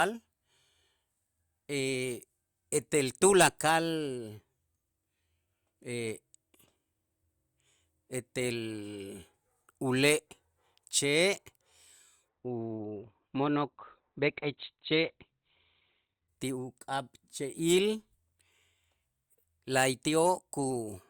etel tulakal etel ule' che' u mo'nok b'ek'ech che' ti uk'ab' che'il la'ayti'oo'